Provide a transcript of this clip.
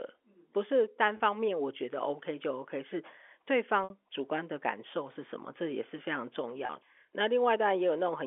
不是单方面。我觉得 OK 就 OK，是对方主观的感受是什么，这也是非常重要。那另外，当然也有那种很